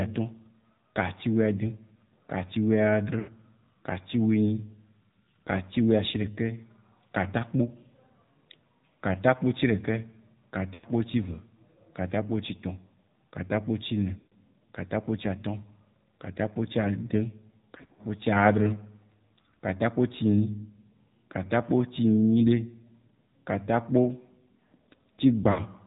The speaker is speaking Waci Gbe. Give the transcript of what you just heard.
atɔ, ka ti wui ade, ka ti wui adre, ka ti wui enyi, kati wui ashi ɖekɛ, ka ta kpo, ka ta kpo ti ɖekɛ, ka kpo ti ve, ka ta kpo ti tɔ, ka ta kpo ti ne, ka ta kpo ti atɔ, ka ta kpo ti ade, ka ta kpo ti adre, ka ta kpo ti enyi, ka ta kpo ti nyiɖe ka ta kpo ti gbã.